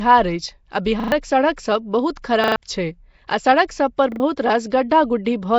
बिहार अछि आ बिहारक सड़कसभ बहुत खराब छै आ सड़क पर बहुत रास गड्ढ़ा गुढ़ी भऽ